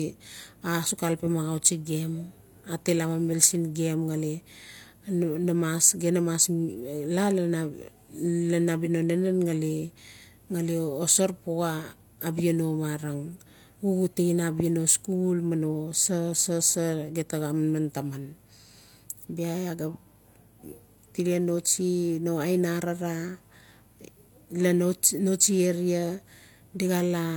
asux alpim axau tsi gem atil amimil sin gem gali gem na mas laa a bia no nanan gali xosorpua abia no marang xuxute inabia no skul na no se-se-se- gem taa gaa manman taman bia tile noasti no aina arara noasti area di xaa laa